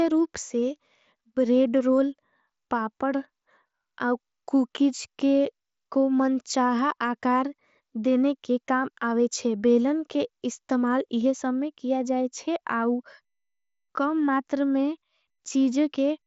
रूप से bread roll papad. औव कुकिज को मन चाहा आकार। देने के काम आवेच्छे बेलन के इस्तमाल। इहे समय किया जाएच्छे औव कम मातर। में चीज़ के